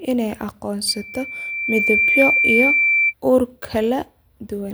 inay aqoonsato midabyo iyo ur kala duwan.